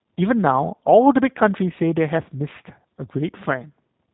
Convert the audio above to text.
even now all the big countries say they have missed A great friend